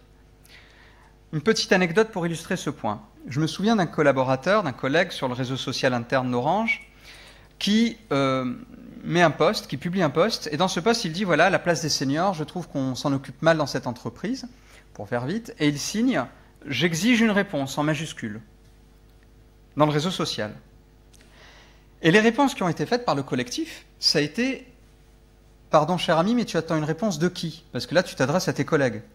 Une petite anecdote pour illustrer ce point. Je me souviens d'un collaborateur, d'un collègue sur le réseau social interne d'Orange, qui euh, met un poste, qui publie un poste, et dans ce poste, il dit voilà, la place des seniors, je trouve qu'on s'en occupe mal dans cette entreprise, pour faire vite, et il signe j'exige une réponse en majuscule dans le réseau social. Et les réponses qui ont été faites par le collectif, ça a été Pardon, cher ami, mais tu attends une réponse de qui Parce que là, tu t'adresses à tes collègues.